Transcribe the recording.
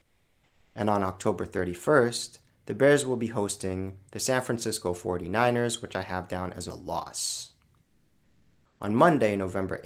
And on October 31st, the Bears will be hosting the San Francisco 49ers, which I have down as a loss. On Monday, November